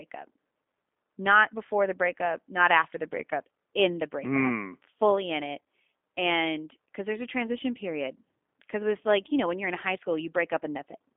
breakup, not before the breakup, not after the breakup, in the breakup, mm. fully in it. And because there's a transition period. Because with like, you know, when you're in high school, you break up and that's it.